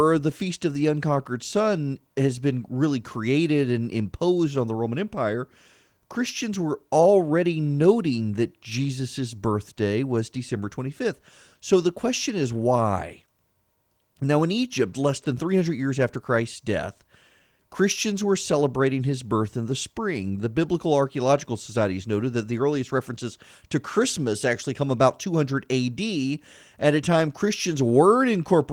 the Feast of the Unconquered Sun has been really created and imposed on the Roman Empire, Christians were already noting that Jesus' birthday was December 25th. So the question is why? Now, in Egypt, less than 300 years after Christ's death, Christians were celebrating his birth in the spring. The Biblical Archaeological Society has noted that the earliest references to Christmas actually come about 200 AD, at a time Christians weren't incorporating